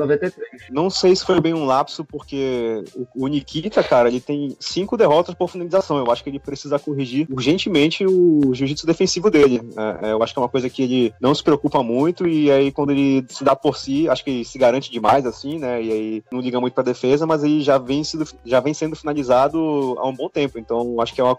93. Não sei se foi bem um lapso, porque o, o Nikita, cara, ele tem cinco derrotas por finalização. Eu acho que ele precisa corrigir urgentemente o jiu-jitsu defensivo dele. Né? É, eu acho que é uma coisa que ele não se preocupa muito, e aí quando ele se dá por si, acho que ele se garante demais, assim, né? E aí não liga muito pra para a defesa, mas aí já vem, sido, já vem sendo finalizado há um bom tempo. Então acho que é uma